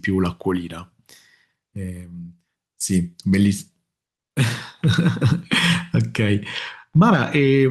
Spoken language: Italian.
più l'acquolina. Ehm, sì, bellissimo. Ok. Mara, è